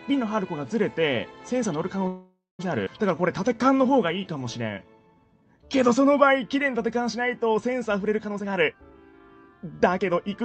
のハルコがずれて、センサー乗る可能性ある。だからこれ縦間の方がいいかもしれん。けどその場合、綺麗に戦わしないとセンス溢れる可能性がある。だけど行く